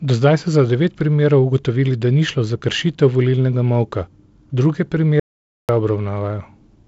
Do zdaj so za devet primerov ugotovili, da ni šlo za kršitev volilnega molka, druge primere še obravnavajo.